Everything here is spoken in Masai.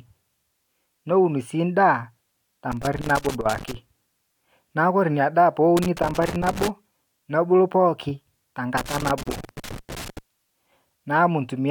newun sii daa tenkata naabo duake naa koree inadaaa tenewuuni tena mbaar naboo nebuluu pooki tenkata nabboo naa mintimia